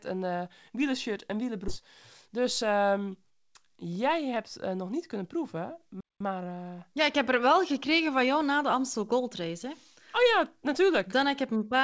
een uh, wielershirt, een wielenbroek biertjes. Dus ehm, jij hebt nog niet kunnen proeven, maar... Ja, ik heb er wel gekregen van jou na de Amstel Gold Race, hè? Oh ja, natuurlijk. Dan heb ik een